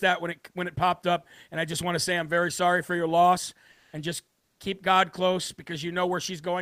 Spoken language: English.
that when it when it popped up, and I just want to say I'm very sorry for your loss and just keep God close because you know where she's going